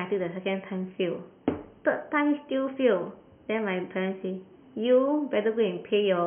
I take the second time fail third time still fail then my parents say you better go and pay your